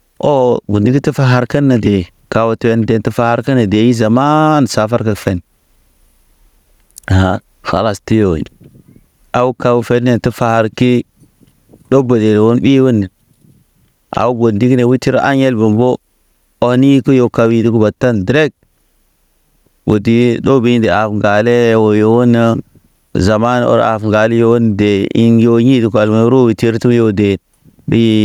ɔ ŋgundig tə fa har kana de. Taw ten ndete far ke kene dey zamaan sa far ka fen. Ha kalas te wey. Aw kaw fene te far ke, ɗow bodere on ɗi one. Aw go ndigne u tir aɲel bombo, ɔni ke yo kawri go batan derek, odi ɗowɓi ndi af ŋgale oyo one. Zaman ɔl af ŋgali o nde ḭ yo ɲi de palme ro tir tɔk yo de ɓii